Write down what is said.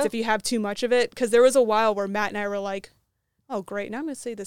so? if you have too much of it because there was a while where Matt and I were like, oh great now I'm gonna say this.